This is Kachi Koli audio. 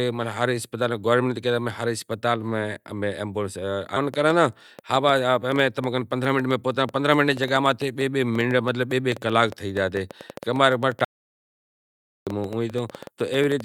گورمینٹ کہے امیں ہر اسپتال میں ایمبولینس نی سہولیت فون کراں تا تو پندرایہں منٹ میں پوہتا تو پندراہ منٹ ماں بئے بئے کلاک تھئی زائیں